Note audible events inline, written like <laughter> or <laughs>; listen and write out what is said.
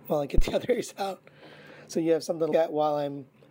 while I get the <laughs> other accessories out. So you have something to at while I'm